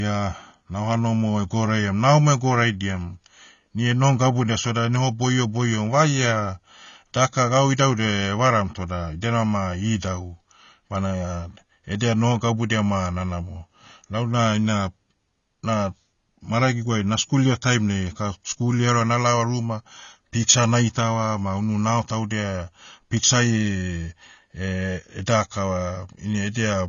Ia, nao hanua mo egouraiam nao mo egouraidiam. Ni enohom gabudia soda enoho boio boiom vaia, daka gau idaudau evaram toda idianama idau. Bana, edia noho gabudia ma nanamo. Launa ina, na- maragiguai naskuliva taiminai eka, skuli eore nalaova ruma, piksa naitava ma unu nao taudia, piksai, edakava, ini edia,